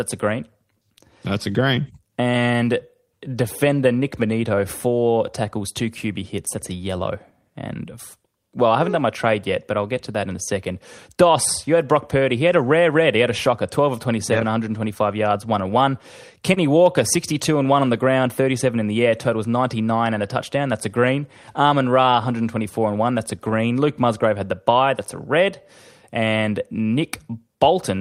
That's a green. That's a green. And defender Nik Bonitto, four tackles, two QB hits. That's a yellow. And well, I haven't done my trade yet, but I'll get to that in a second. Dos, you had Brock Purdy. He had a rare red. He had a shocker 12 of 27, yep. 125 yards, 1 and 1. Kenny Walker, 62 and 1 on the ground, 37 in the air. Total was 99 and a touchdown. That's a green. Amon-Ra, 124 and 1. That's a green. Luke Musgrave had the bye. That's a red. And Nick Bolton